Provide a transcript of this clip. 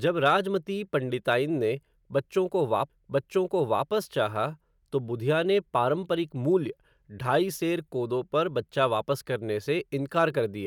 जब राज मती पंडिताइन ने, बच्चों को वापस चाहा, तो बुधिया ने, पारम्परिक मूल्य, ढाई सेर कोदो पर बच्चा वापस करने से इन्कार कर